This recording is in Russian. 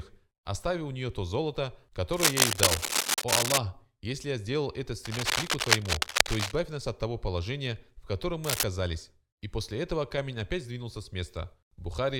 оставив у нее то золото, которое я ей дал. «О Аллах, если я сделал это, стремясь к лику твоему, то избавь нас от того положения, в котором мы оказались». И после этого камень опять сдвинулся с места. Бухари,